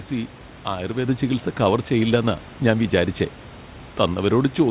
ആയുർവേദ ചികിത്സ കവർ ചെയ്യില്ലെന്നാ ഞാൻ വിചാരിച്ചെ , തന്നവരോട്